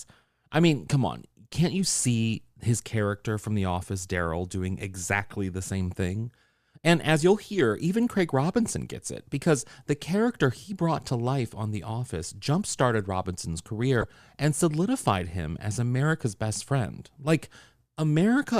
I mean, come on, can't you see his character from The Office, Daryl, doing exactly the same thing? And as you'll hear, even Craig Robinson gets it because the character he brought to life on The Office jump started Robinson's career and solidified him as America's best friend. Like, America